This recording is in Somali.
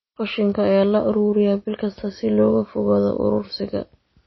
Qashinka ayaa la ururiyaa bil kasta si looga fogaado urursiga.